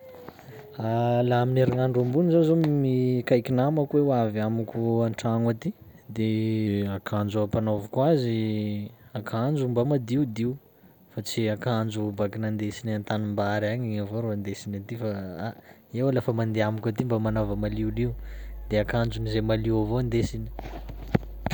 Laha amin'ny herignandro ambony zah zao mi- -kaiky namako hoe ho avy amiko an-tragno aty de akanjo ampanaoviko azy akanjo mba madiodio, fa tsy akanjo baky nandesiny an-tanimbary agny igny avao ro andesiny aty fa ah! Io lafa mande amiko aty mba manaova maliolio de akanjony zay malio avao ndesiny.